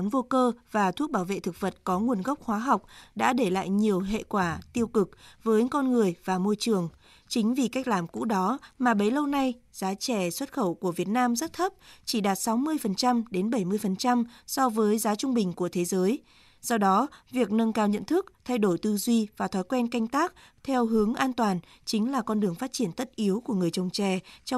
vô cơ và thuốc bảo vệ thực vật có nguồn gốc hóa học đã để lại nhiều hệ quả tiêu cực với con người và môi trường. Chính vì cách làm cũ đó mà bấy lâu nay, giá chè xuất khẩu của Việt Nam rất thấp, chỉ đạt 60% đến 70% so với giá trung bình của thế giới. Do đó, việc nâng cao nhận thức, thay đổi tư duy và thói quen canh tác theo hướng an toàn chính là con đường phát triển tất yếu của người trồng chè trong